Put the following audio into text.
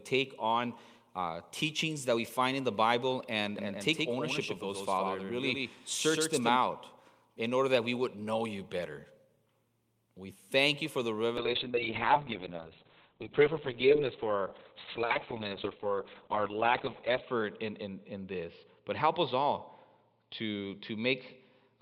take on uh, teachings that we find in the Bible and, and take ownership of those, Father, and really search them out in order that we would know you better. We thank you for the revelation that you have given us. We pray for forgiveness for our slackfulness or for our lack of effort in, in, in this. But help us all to, to make